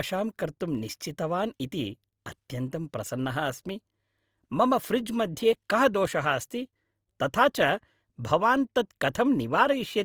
कर्तुं निश्चितवान् इति अत्यन्तं प्रसन्नः अस्मि, मम फ्रिज् मध्ये कः दोषः अस्ति, तथा च भवान् तत् कथं निवारयिष्यति